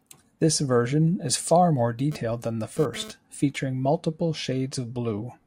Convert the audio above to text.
This version is far more detailed than the first, featuring multiple shades of blue.